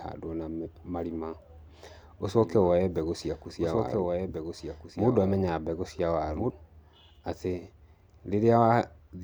na marima. Ũcoke woye mbegũ ciaku cia waru. Mũndũ amenyaga mbegũ cia waru, atĩ, rĩrĩa wathiĩ